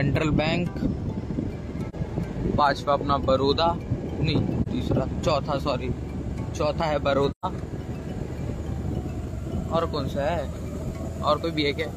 central bank पांचवा अपना बड़ौदा नहीं तीसरा चौथा सॉरी चौथा है बड़ौदा और कौन सा है और कोई भी है क्या